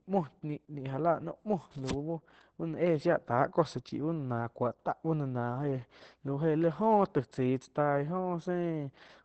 muoh já la noh muoh lau éh shia táh cosa chi bá noh éh náh cuó táh náh éh lau éh li aum taíh chai cha taih jó sein